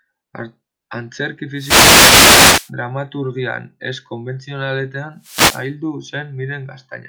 Antzerki fisikoan eta dramaturgia ez-konbentzionaletan zaildu zen Miren Gaztañaga.